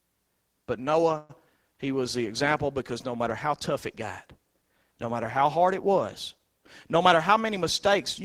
But Noah, he was the example because no matter how tough it got, no matter how hard it was, no matter how many mistakes, you